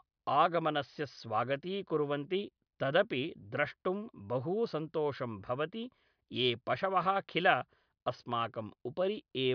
आगमनस्य स्वागतीकुर्वन्ति तदपि द्रष्टुं बहू सन्तोषं भवति ये पशवः खिल अस्माकम् उपरि